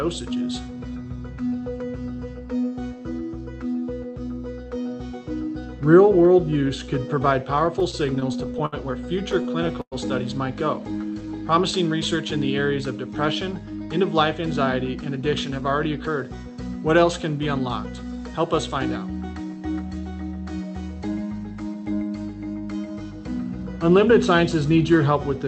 dosages? Real world use could provide powerful signals to point where future clinical studies might go. Promising research in the areas of depression, end of life anxiety, and addiction have already occurred, what else can be unlocked? Help us find out. Unlimited Sciences needs your help with